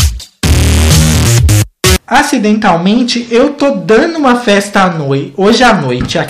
acidentalmente eu tô dando uma festa à noite, hoje à noite, a